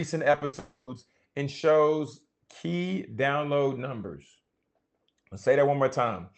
recent episodes and shows key download numbers. I'll say that one more time.